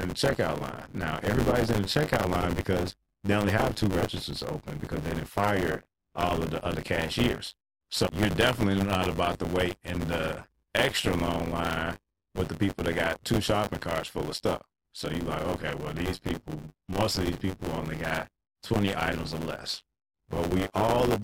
in the checkout line. Now everybody's in the checkout line because they only have two registers open because they didn't fire all of the other cashiers. So you're definitely not about to wait in the extra long line with the people that got two shopping carts full of stuff. So you like, okay, well, these people, most of these people only got 20 items or less, but we all